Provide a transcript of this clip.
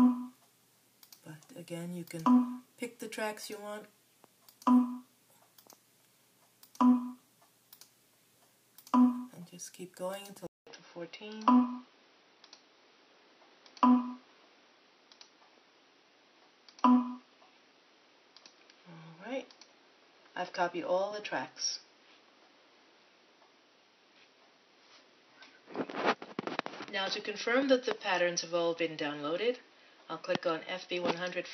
But again, you can pick the tracks you want. And just keep going until I get to 14. I've copied all the tracks. Now to confirm that the patterns have all been downloaded, I'll click on FB100